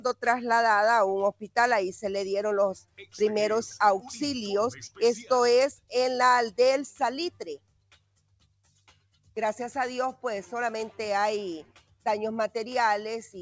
trasladada a un hospital. Ahí se le dieron los primeros auxilios. Esto es en la del Salitre. Gracias a Dios, pues solamente hay daños materiales